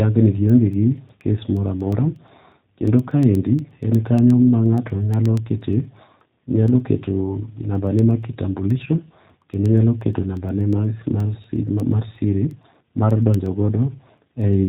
yang' ni gi onge gi case moro amora, kendo kaendi en kanyo mang'ato nyalo keto, nyalo keto nambane mar kitambulisho kendo nyalo keto nambane mar kitambulisho kendo nyalo keto namba ne mar siri mar donjo godo e